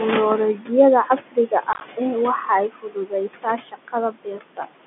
Tiknoolajiyada casriga ahi waxay fududaysaa shaqada beerta.